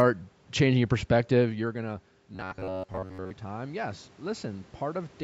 start changing your perspective, you're gonna knock it out of the park every time. Yes, listen, part of